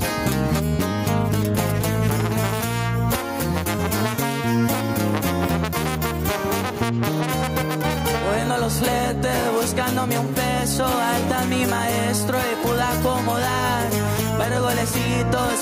buscándome un peso alta mi maestro y pude acomodar Varios golecitos